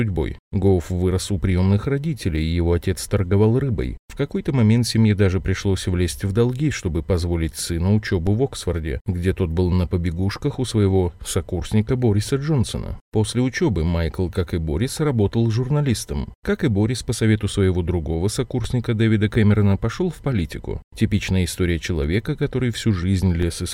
судьбой. Гоув вырос у приемных родителей, и его отец торговал рыбой. В какой-то момент семье даже пришлось влезть в долги, чтобы позволить сыну учебу в Оксфорде, где тот был на побегушках у своего сокурсника Бориса Джонсона. После учебы Майкл, как и Борис, работал журналистом. Как и Борис, по совету своего другого сокурсника Дэвида Кэмерона, пошел в политику. Типичный Личная история человека, который всю жизнь лез из